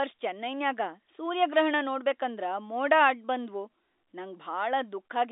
ವರ್ಷ್ ಚೆನ್ನೈನ್ಯಾಗ ಸೂರ್ಯಗ್ರಹಣ್ ನೋಡ್ಬೇಕಂದ್ರ ಮೋಡ ಅಡ್ಬಂದ್ವು ನಂಗ ಭಾಳ ದುಃಖ್ಖಾಗಿತ್ತು.